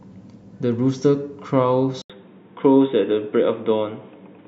the rooster clouds crows at the break of dawn